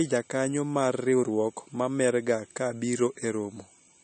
jakanyo mar riwruok ma mer ga ka biro e romo